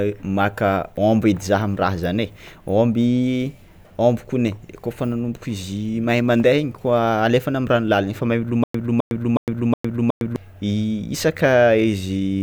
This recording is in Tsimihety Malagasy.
maka ômby ijaha am'raha zany ai, ômby ômby kony ai kaofa nanomboko izy mahay mandeha igny koa a- alefanà am'rano laligny efa mahay milomagno i- isaka izy